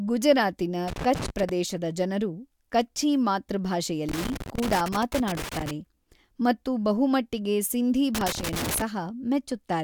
ಗುಜರಾತಿನ ಕಚ್ ಪ್ರದೇಶದ ಜನರು ಕಚ್ಛೀ ಮಾತೃ ಭಾಷೆಯಲ್ಲಿ ಕೂಡ ಮಾತನಾಡುತ್ತಾರೆ, ಮತ್ತು ಬಹುಮಟ್ಟಿಗೆ ಸಿಂಧೀ ಭಾಷೆಯನ್ನು ಸಹ ಮೆಚ್ಚುತ್ತಾರೆ.